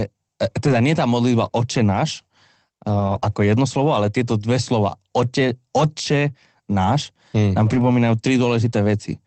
eh, teda nie tá modlitba očenáš, eh, ako jedno slovo, ale tieto dve slova oče, oče náš hmm. nám pripomínajú tri dôležité veci.